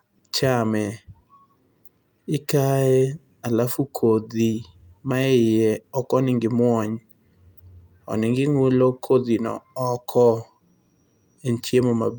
chame. Ikaye alafu kodhi man eiye ok onego imuony. Onego ing'ulo kodhino oko. En chiemo maber